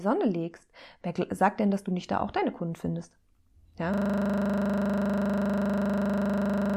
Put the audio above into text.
Sonne legst, wer sagt denn, dass du nicht da auch deine Kunden findest? Ja,